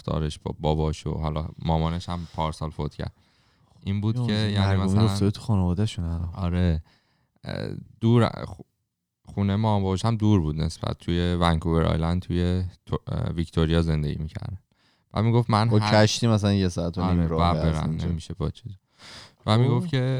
رفتارش با باباش و حالا مامانش هم پارسال فوت کرد این بود که یعنی مثلا تو خانواده آره دور خونه ما باباش هم دور بود نسبت توی ونکوور آیلند توی ویکتوریا زندگی میکرد و میگفت من با هر... کشتی مثلا یه ساعت و نیم آره، راه نمیشه با چیز و میگفت که